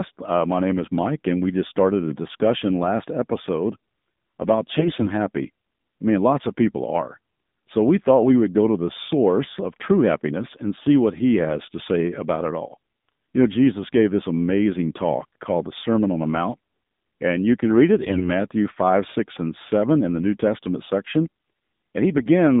Uh, my name is Mike, and we just started a discussion last episode about chasing happy. I mean, lots of people are. So we thought we would go to the source of true happiness and see what he has to say about it all. You know, Jesus gave this amazing talk called the Sermon on the Mount, and you can read it in Matthew 5, 6, and 7 in the New Testament section. And he begins